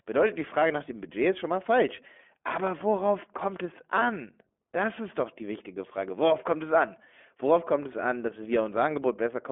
bedeutet die Frage nach dem Budget ist schon mal falsch. Aber worauf kommt es an? Das ist doch die wichtige Frage. Worauf kommt es an? Worauf kommt es an, dass wir unser Angebot besser